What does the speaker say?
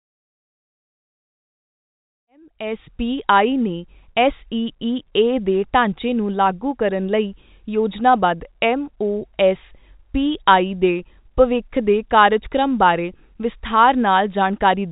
Shailja Sharma, DG ਅੰਕੜੇ, MSPI ਨੇ SEEA ਦੇ ਢਾਂਚੇ ਨੂੰ ਲਾਗੂ ਕਰਨ ਲਈ ਯੋਜਨਾਬੱਧ ਐਮਓਐਸਪੀਆਈ ਦੇ ਭਵਿੱਖ ਦੇ ਕਾਰਜਕ੍ਰਮ ਬਾਰੇ ਵਿਸਥਾਰ ਨਾਲ ਜਾਣਕਾਰੀ